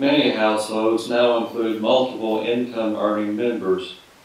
Many households now include multiple income-earning members.